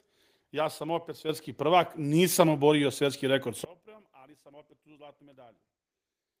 Ja sam opet svetski prvak, nisam oborio svetski rekord sa opremom, ali sam opet tu zlatnu medalju.